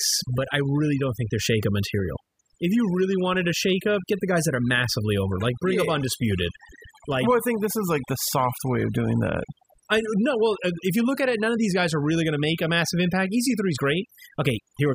but I really don't think they're shakeup material. If you really wanted a shakeup, get the guys that are massively over. Like, bring yeah. up Undisputed. Like, well, I think this is like the soft way of doing that. I no. Well, uh, if you look at it, none of these guys are really going to make a massive impact. EC3 is great. Okay, here we